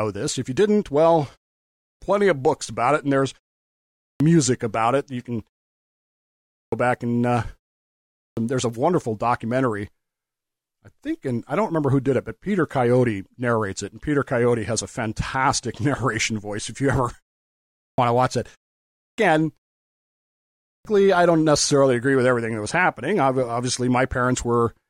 this. If you didn't, well, plenty of books about it, and there's a music about it. You can you back and uh, some. There's a wonderful documentary. I think, and I don't remember who did it, but Peter Coyote narrates it, and Peter Coyote has a fantastic narration voice. If you ever if want to watch it, again, politically, I don't necessarily agree with everything that was happening. Obviously, my parents were